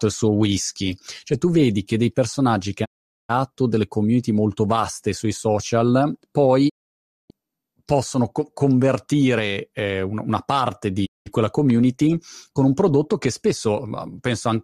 il suo whisky. Cioè, tu vedi che dei personaggi che creato delle community molto vaste sui social, poi possono co- convertire eh, un- una parte di-, quella community con un prodotto che spesso, penso